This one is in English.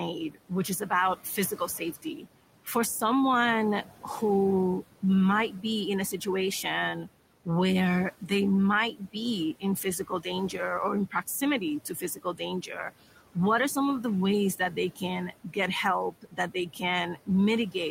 made, which is about physical safety. For someone who might be in a situation where they might be in physical danger or in proximity to physical danger, what are some of the ways that they can get help, that they can mitigate